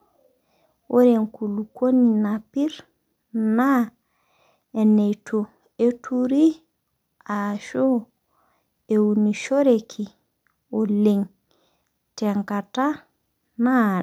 Ore enkulukuoni napir naa eneitu eturi ashu eunishoreki oleng tenkata nado